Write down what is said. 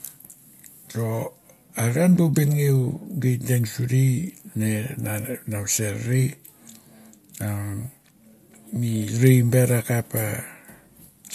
mi rai ber a kap a